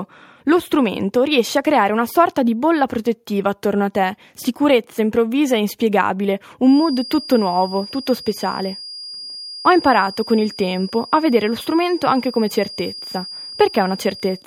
Lo strumento riesce a creare una sorta di bolla protettiva attorno a te, sicurezza improvvisa e inspiegabile, un mood tutto nuovo, tutto speciale. Ho imparato con il tempo a vedere lo strumento anche come certezza. Perché una certezza?